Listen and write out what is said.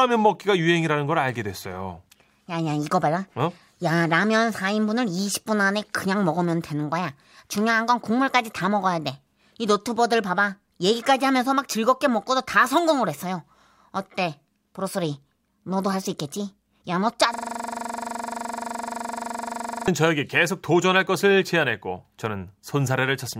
먹기가 유행이라는 걸 알게 됐어요. 야야 이거 봐라. 어? 야 라면 4인분을 20분 안에 그냥 먹으면 되는 거야. 중요한 건 국물까지 다 먹어야 돼. 이노트버들 봐봐. 얘기까지 하면서 막 즐겁게 먹고도 다 성공을 했어요. 어때? 브로스리 너도 할 수 있겠지? 야너 짜장면 저에게 계속 도전할 것을 제안했고 저는 손사래를